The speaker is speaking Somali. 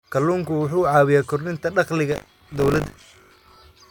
Kalluunku wuxuu caawiyaa kordhinta dakhliga dawladda.